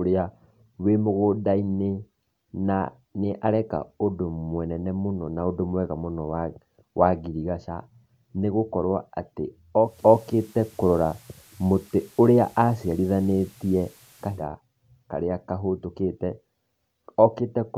ũrĩa wĩ mũgũnda inĩ na nĩareka ũndũ mũnene mũno na ũndũ mwega mũno wa wangirigaca nĩgũkorwo atĩ akĩte kũrora mũtĩ ũrĩa ciarĩthanitie kahinda karĩa kahetũkite okite